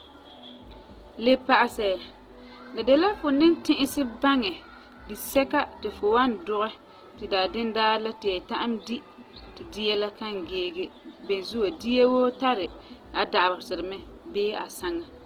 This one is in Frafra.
Le pa'asɛ, la de la fu ni ti'isɛ baŋɛ disɛka ti fu wan dugɛ ti daandindaarɛ la ti ya ta'am di ti dia la kan geege. Beni zuo, dia woo tari a dabeserɛ mɛ bii a saŋa.